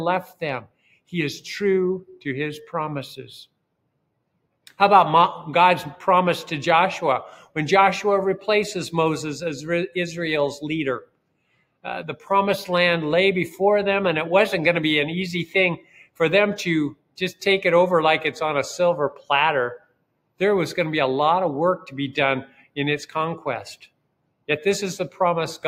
left them. He is true to his promises. How about God's promise to Joshua when Joshua replaces Moses as Israel's leader? Uh, the promised land lay before them, and it wasn't going to be an easy thing for them to just take it over like it's on a silver platter. There was going to be a lot of work to be done in its conquest. Yet this is the promise